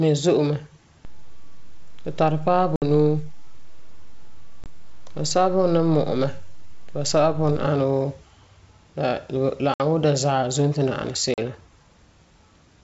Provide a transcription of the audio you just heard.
me zo'e mɛ. Tu tari paɛ bunuu. Basɛba bunɔ ni mu'ɛ mɛ ti basɛba bunɔ me ana wuu la ani wuu dazaa zometo n ni ana se'em.